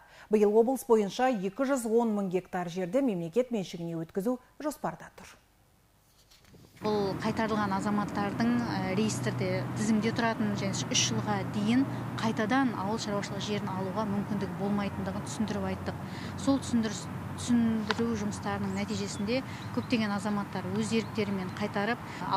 Биыл облыс бойынша 210 мүн гектар жерді мемлекет меншігіне өткізу жоспарда тұр. Бұл қайтарылған азаматтардың реестрде тізімде тұратын және үш жылға дейін қайтадан ауыл шаруашылық жерін алуға мүмкіндік болмайтындығын түсіндіріп айттық. Сол түсіндіру жұмыстарының нәтижесінде көптеген азаматтар өз еріктерімен қайтарып